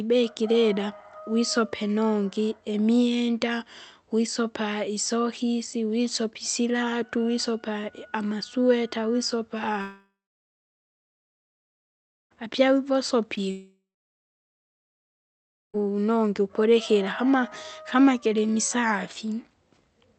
libegi lila wisope nongi imienda, wisopa isokisi isilatu, wisopa amasweta, wisopa apya wiva usopile, uvunongi upulikira kama kama kilimisafi,